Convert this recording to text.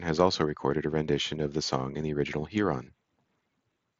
has also recorded a rendition of the song in the original Huron.